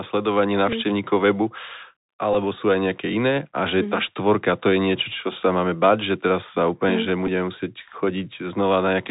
sledovanie mhm. návštevníkov mm. webu, alebo sú aj nejaké iné a že mm. tá mhm. štvorka to je niečo, čo sa máme bať, že teraz sa úplne, mm. že budeme musieť chodiť znova na nejaké